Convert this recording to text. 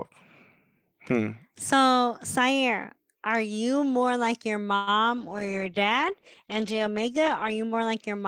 Hmm. So, Sire, are you more like your mom or your dad? And J Omega, are you more like your